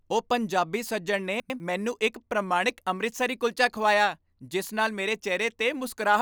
ਉਹ ਪੰਜਾਬੀ ਸੱਜਣ ਨੇ ਮੈਨੂੰ ਇੱਕ ਪ੍ਰਮਾਣਿਕ ਅੰਮ੍ਰਿਤਸਰੀ ਕੁਲਚਾ ਖਵਾਇਆ ਜਿਸ ਨਾਲ ਮੇਰੇ ਚਿਹਰੇ 'ਤੇ ਮੁਸਕਰਾਹਟ